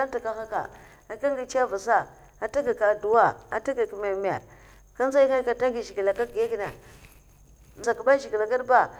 n'takahanka aka ngecha avasa ata gakak addua ata gak meme, nka nzay kata aged zhigile aka nguiya gine nzakba a zhigile gada